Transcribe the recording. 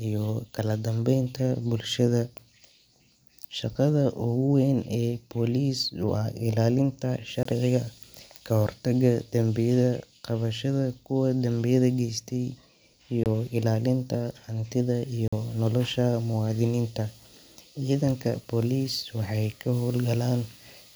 iyo kala dambeynta bulshada. Shaqada ugu weyn ee police waa ilaalinta sharciga, kahortagga dambiyada, qabashada kuwa dembiyada geysta iyo ilaalinta hantida iyo nolosha muwaadiniinta. Ciidanka police waxay ka howlgalaan